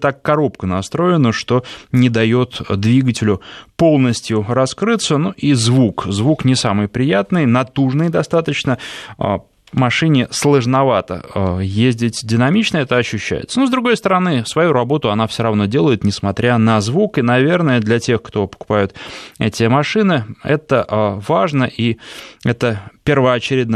так коробка настроена, что не дает двигателю полностью раскрыться. Ну и звук. Звук не самый приятный, натужный достаточно. А, машине сложновато э, ездить динамично, это ощущается. Но, с другой стороны, свою работу она все равно делает, несмотря на звук. И, наверное, для тех, кто покупает эти машины, это э, важно и это первоочередная